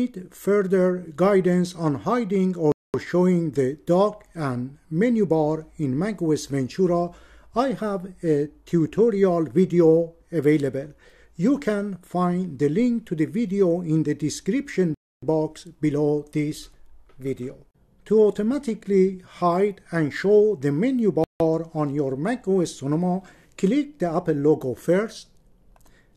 need further guidance on hiding or showing the dock and menu bar in macOS Ventura, I have a tutorial video available. You can find the link to the video in the description box below this video. To automatically hide and show the menu bar on your macOS Sonoma, click the Apple logo first,